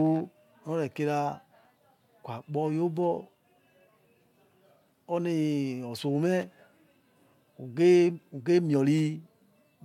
norekira whokha kpa oyo obo oni osomeh whoge miori